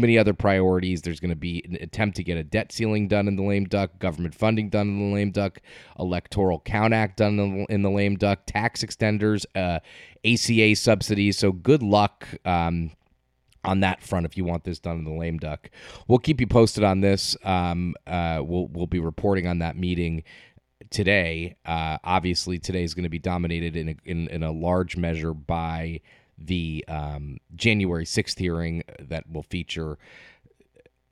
many other priorities. There's going to be an attempt to get a debt ceiling done in the lame duck, government funding done in the lame duck, electoral count act done in the, in the lame duck, tax extenders, uh, ACA subsidies. So good luck. Um, on that front if you want this done in the lame duck. We'll keep you posted on this. Um, uh, we'll we'll be reporting on that meeting today. Uh, obviously, today is going to be dominated in a, in, in a large measure by the um, January 6th hearing that will feature